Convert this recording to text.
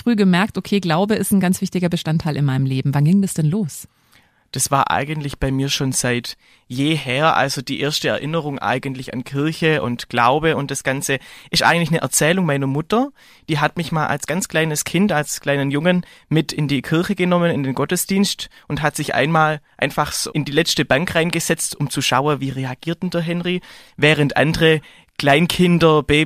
früh gemerkt, okay, Glaube ist ein ganz wichtiger Bestandteil in meinem Leben. Wann ging das denn los? das war eigentlich bei mir schon seit jeher. Also die erste Erinnerung eigentlich an Kirche und Glaube und das Ganze ist eigentlich eine Erzählung meiner Mutter. Die hat mich mal als ganz kleines Kind, als kleinen Jungen mit in die Kirche genommen, in den Gottesdienst und hat sich einmal einfach so in die letzte Bank reingesetzt, um zu schauen, wie reagiert denn der Henry, während andere Kleinkinder, Babys